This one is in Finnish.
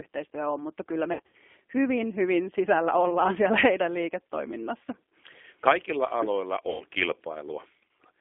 yhteistyö on, mutta kyllä me hyvin, hyvin sisällä ollaan siellä heidän liiketoiminnassa. Kaikilla aloilla on kilpailua,